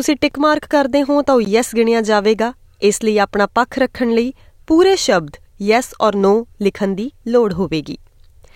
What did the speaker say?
ਤੁਸੀਂ ਟਿਕ ਮਾਰਕ ਕਰਦੇ ਹੋ ਤਾਂ ਉਹ ਯੈਸ ਗਿਣਿਆ ਜਾਵੇਗਾ ਇਸ ਲਈ ਆਪਣਾ ਪੱਖ ਰੱਖਣ ਲਈ ਪੂਰੇ ਸ਼ਬਦ ਯੈਸ ਔਰ ਨੋ ਲਿਖਣ ਦੀ ਲੋੜ ਹੋਵੇਗੀ